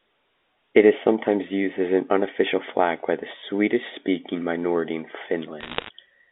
It is sometimes used as an unofficial flag by the Swedish-speaking minority in Finland.